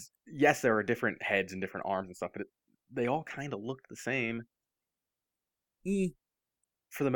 yes, there are different heads and different arms and stuff, but it, they all kind of looked the same. Mm. For the most,